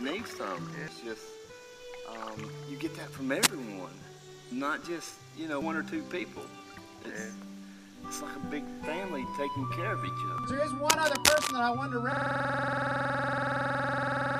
need some? Yeah. it's just, um, you get that from everyone, not just you know one or two people. It's, yeah. it's like a big family taking care of each other. There is one other person that I wanted to